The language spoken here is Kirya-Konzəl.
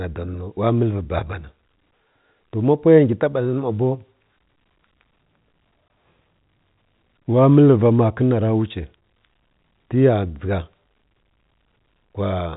na dow na wa məl vi babana to ma pwə ya ngə taɓa ma bow wa məl va makan na ra wuce tə ya dʒiga kwa